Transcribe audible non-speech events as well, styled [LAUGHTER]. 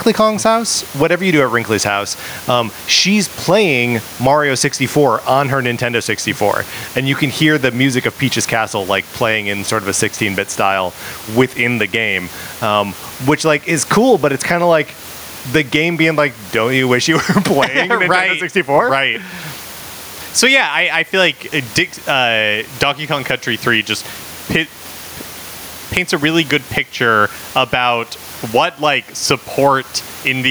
Kong's mm. house. Whatever you do at Wrinkly's house, um, she's playing Mario 64 on her Nintendo 64, and you can hear the music of Peach's Castle like playing in sort of a 16-bit style within the game, um, which like is cool, but it's kind of like the game being like, "Don't you wish you [LAUGHS] were [LAUGHS] playing Nintendo right. 64?" Right. So yeah, I, I feel like uh, uh Donkey Kong Country 3 just pit, paints a really good picture about what like support in